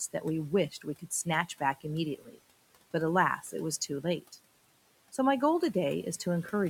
that we wished we could snatch back immediately, but alas, it was too late. So, my goal today is to encourage